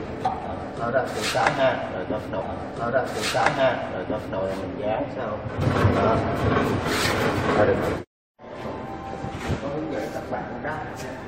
nó ra từ cái ha rồi bắt đầu là mình dán sau đó rồi được có hướng dẫn các bạn ráp